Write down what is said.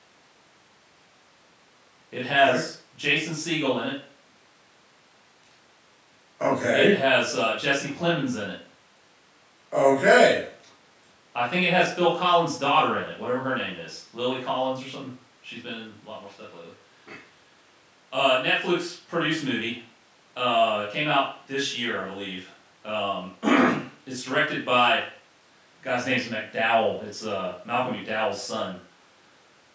It has okay. Jason Segel in it. Okay. It has uh, Jesse Plemons in it. Okay. I think it has Phil Collins' daughter in it, whatever her name is, Lily Collins or something. She's been in a lot more stuff lately. Uh, Netflix produced movie. Uh, came out this year, I believe. Um, it's directed by the guy's name's McDowell. It's uh Malcolm McDowell's son.